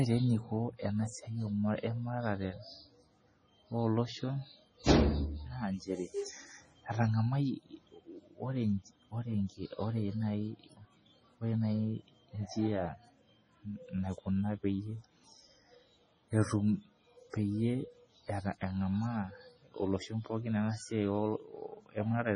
taa eniko ena siai ee muratare oo loshon na nchere etang'amie ore ore naji njia naikuna peyie etum peyie engama iloshon pookin ena muratare